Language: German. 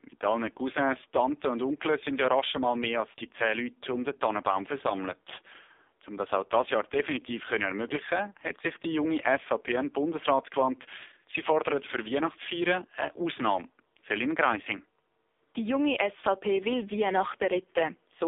Mit allen Cousins, Tanten und Onkeln sind ja rasch mal mehr als die zehn Leute um den Tannenbaum versammelt. Um das auch das Jahr definitiv können ermöglichen hat sich die junge SVP an Bundesrat gewandt. Sie fordert für Weihnachtsfeiern eine Ausnahme. Celine Greising. Die junge SVP will Weihnachten retten. So